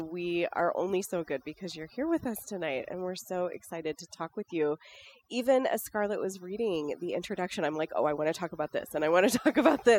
we are only so good because you're here with us tonight. And we're so excited to talk with you. Even as Scarlet was reading the introduction, I'm like, oh, I want to talk about this and I want to talk about this